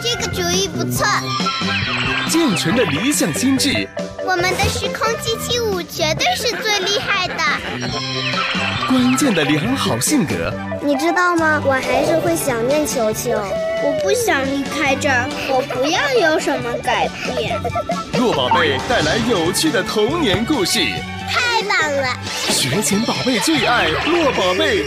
这个主意不错。健全的理想心智，我们的时空机器五绝对是最厉害的。关键的良好性格，你知道吗？我还是会想念球球。我不想离开这儿，我不要有什么改变。洛宝贝带来有趣的童年故事，太棒了。学前宝贝最爱洛宝贝，